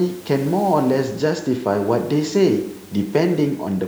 can more or less justify what they say depending on the